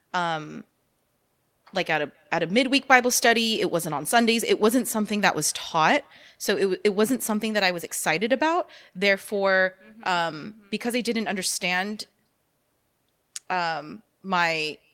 um, like at a at a midweek Bible study. It wasn't on Sundays. It wasn't something that was taught. So it it wasn't something that I was excited about. Therefore, mm-hmm. um, mm-hmm. because I didn't understand um, my